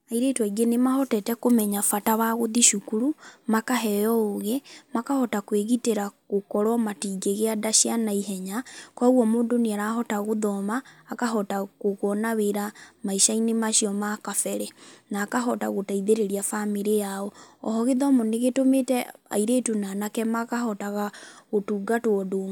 Airĩtu aingĩ nĩmahotete kũmenya bata wa gũthiĩ cukuru makaheo ũgi makahota kwĩgitĩra gũkorwo matingĩgia nda cia naihenya, kwoguo mũndũ nĩarahota gũthoma, akahota kũ kwona wĩra maica-inĩ macio ma kabere na akahota gũteithĩrĩria bamĩrĩ yao. Oho gĩthomo nĩgĩtũmĩte airĩtu na anake makahotaga gũtungatwo ũndũ